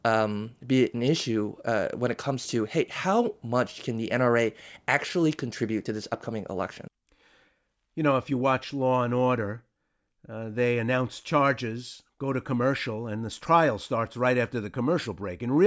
Um, be an issue uh, when it comes to hey, how much can the NRA actually contribute to this upcoming election? You know, if you watch Law and Order, uh, they announce charges, go to commercial, and this trial starts right after the commercial break. In real